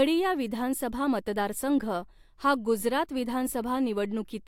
झघडिया विधानसभा मतदारसंघ हा गुजरात विधानसभा निवडणुकीतील